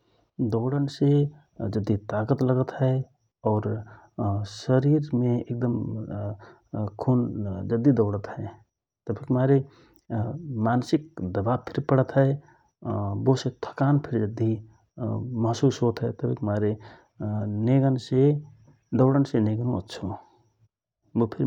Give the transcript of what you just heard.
।दौडन से जद्धि ताकत लगत हए ,शरिरमे खुन जद्धि दौडत हए तवहिक मारे मानसिक दवाफ फिर पडत हए । बो से थकान फिर जद्धि महसुस होत हए । तवहिक मारे नेगन से दौडन से नेगन अच्छो बो फिर